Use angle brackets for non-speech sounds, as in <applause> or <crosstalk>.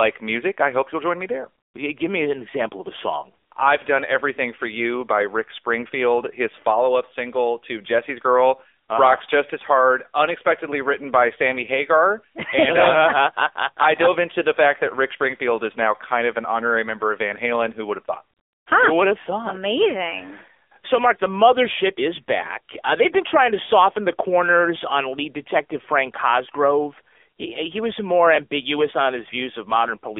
like music, I hope you'll join me there. Give me an example of a song. I've Done Everything for You by Rick Springfield, his follow up single to Jesse's Girl uh-huh. rocks just as hard, unexpectedly written by Sammy Hagar. And uh, <laughs> I dove into the fact that Rick Springfield is now kind of an honorary member of Van Halen. Who would have thought? Huh. Who would have thought? Amazing. So, Mark, the mothership is back. Uh, they've been trying to soften the corners on lead detective Frank Cosgrove. He, he was more ambiguous on his views of modern